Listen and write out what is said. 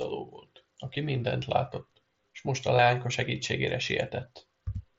házaló volt, aki mindent látott, s most a leányka segítségére sietett.